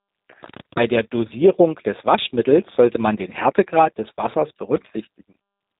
Bei der Dosierung des Waschmittels sollte man den Härtegrad des Wassers berücksichtigen.